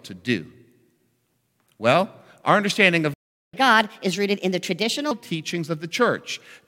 to do. Well, our understanding of God is rooted in the traditional teachings of the church